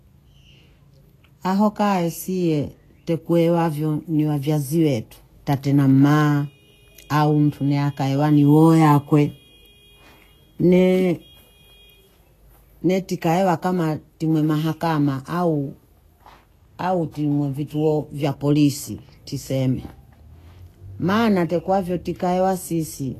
Ao kae sie ntekueavyo na wazazi wetu tate na mma au mtu akaeniaokwe ne- netika oya ka timu ya mahakama au ti vituo vya polisi tuseme, mana tekavyo tikaewa sisi